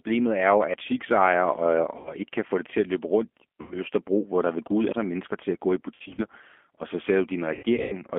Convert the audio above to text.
problemet er jo, at, butiksejer og, ikke kan få det til at løbe rundt Østerbro, hvor der ved Gud er af mennesker til at gå i butikker, og så ser du din regering